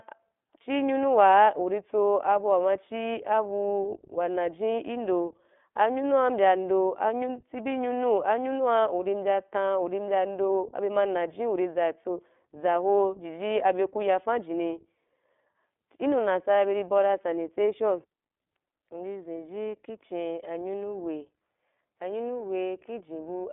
chi nyunu wa u ri tso abu wa ma chi abu wa na jen i ndo anyunu wa mbya ando anyun atsibi nyunu anyunua u ri mbya tan u ri mbya ando a bye mana vem u ri za cho zaho jivi abye ku yafan jinni ki nu nasara be ri bawu dan ra “sanitation” indi zen ji ki chin nyunu we anyunu we ki jen bu